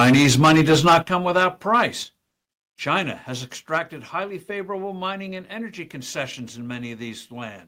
Chinese money does not come without price. China has extracted highly favorable mining and energy concessions in many of these lands.